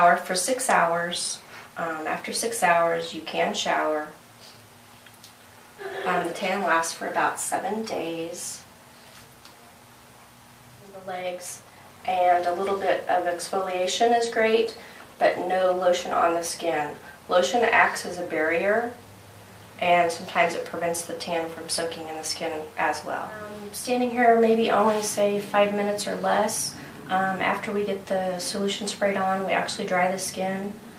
for six hours. Um, after six hours, you can shower. Um, the tan lasts for about seven days legs and a little bit of exfoliation is great, but no lotion on the skin. Lotion acts as a barrier and sometimes it prevents the tan from soaking in the skin as well. Um, standing here maybe only say five minutes or less. Um, after we get the solution sprayed on, we actually dry the skin